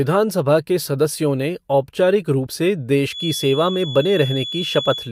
विधानसभा के सदस्यों ने औपचारिक रूप से देश की सेवा में बने रहने की शपथ